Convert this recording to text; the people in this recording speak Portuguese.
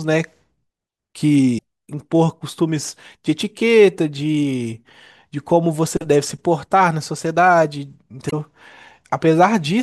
né, que impor costumes de etiqueta, de, de como você deve se portar na sociedade, entendeu? Apesar disso,